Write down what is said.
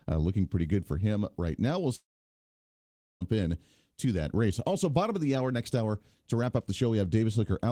uh, looking pretty good for him right now. We'll jump in to that race. Also, bottom of the hour, next hour, to wrap up the show, we have Davis Liquor